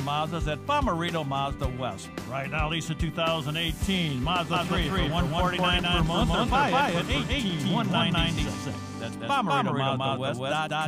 Mazdas at Bommarito Mazda West. Right now, lease a 2018 Mazda 3 for $149 per month or buy it for $18,196. That's BommaritoMazdaWest.com.